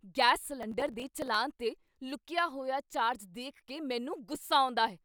gas cylinder ਦੇ ਚੱਲਾਨ 'ਤੇ ਲੁਕੀਆ ਹੋਇਆ ਚਾਰਜ ਦੇਖ ਕੇ ਮੈਨੂੰ ਗੁੱਸਾ ਆਉਂਦਾ ਹੈ,